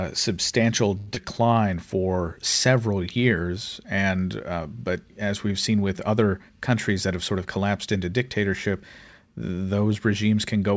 uh, substantial decline for several years, and uh, but as we've seen with other countries that have sort of collapsed into dictatorship, those regimes can go